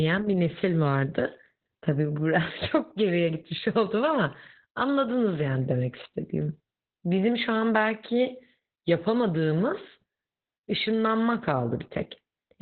bir nesil vardı. Tabii biraz çok geriye gitmiş oldum ama anladınız yani demek istediğim. Bizim şu an belki yapamadığımız ışınlanma kaldı bir tek.